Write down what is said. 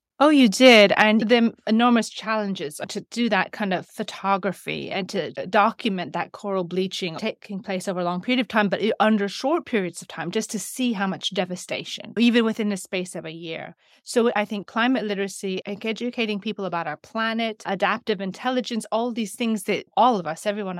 Oh, you did. And the enormous challenges to do that kind of photography and to document that coral bleaching taking place over a long period of time, but under short periods of time, just to see how much devastation, even within the space of a year. So I think climate literacy, educating people about our planet, adaptive intelligence, all these things that all of us, everyone